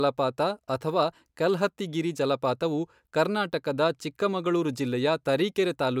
ಜಲಪಾತ ಅಥವಾ ಕಲ್ಹತ್ತಿಗಿರಿ ಜಲಪಾತವು ಕರ್ನಾಟಕದ ಚಿಕ್ಕಮಗಳೂರು ಜಿಲ್ಲೆಯ ತರೀಕೆರೆ